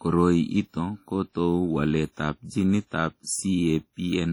Koroi ito kotou waletab ginitab CAPN3.